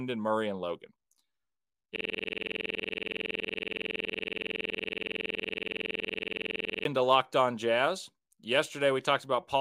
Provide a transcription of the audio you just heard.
Lindon, Murray, and Logan. Yeah, into Locked On Jazz. Yesterday we talked about Paul